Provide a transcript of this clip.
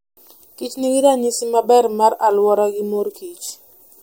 Kich nigi ranyisi maber mar aluora gi mor kich.